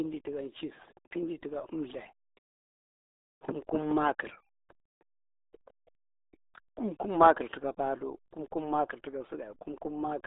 pindi tukkan’nchis, pindi tuka emlthae, kum kum maakir kum kum maakir tuka paalthu, kum kum maakir tuka’s sutdae, kum kum maakir